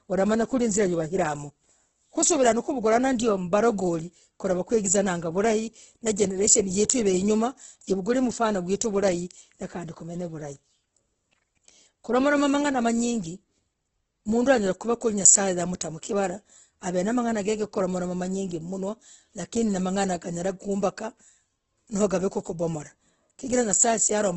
umanyairia. wagizimoo. kusuvira, kugizanah ndioo. valagoli. kulavah kwakwigizanah. vulai. na, jenereshen yetuu, hiveinyumaa. ivungulemfano gwetu, vurahi nandi kumenye vulai. kwalamolomamang'anamanyingi, mnduu yakwakuli, nye'sa amletah. mkivarah. Avene namang'ana gege. mnuwah. lakini. nimang'ana yakubomolah. noo yakumbakah, chigirah, nye'sa chalombaah,